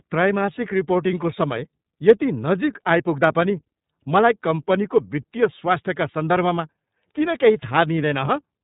त्रैमासिक रिपोर्टिङको समय यति नजिक आइपुग्दा पनि मलाई कम्पनीको वित्तीय स्वास्थ्यका सन्दर्भमा किन केही थाहा दिइँदैन, हँ?